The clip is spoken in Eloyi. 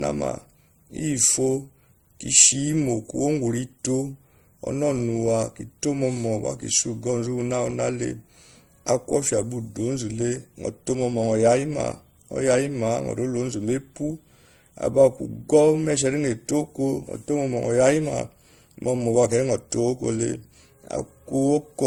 iyi fo kishiyimo kowongo rito anuwa ba kitto mo mon gba kisha ogour zu lei aku afia gba uduonzu le nyo too momon nyo yayima nyo reamba epewo aba kuogour umershiri nyo etoko nyo too monon nyo yayima aku